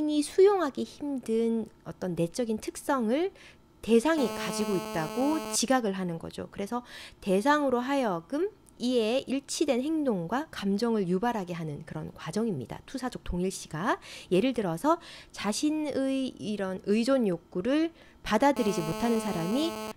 수용하기 힘든 어떤 내적인 특성을 대상이 가지고 있다고 지각을 하는 거죠. 그래서 대상으로 하여금 이에 일치된 행동과 감정을 유발하게 하는 그런 과정입니다. 투사적 동일시가 예를 들어서 자신의 이런 의존 욕구를 받아들이지 못하는 사람이